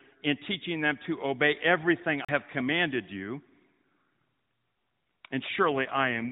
and teaching them to obey everything have commanded you. And surely I am